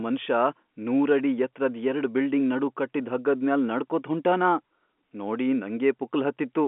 ಮನಷಾ ನೂರಡಿ ಎತ್ರದ್ ಎರ್ಡ್ ಬಿಲ್ಡಿಂಗ್ ನಡು ಕಟ್ಟಿದ್ ಹಗ್ಗದ್ ಮ್ಯಾಲ್ ನಡಕೊತ್ ಹೊಂಟಾನ.. ನೋಡಿ ನಂಗೇ ಪುಕ್ಕಲ್ಹತ್ತಿತ್ತು.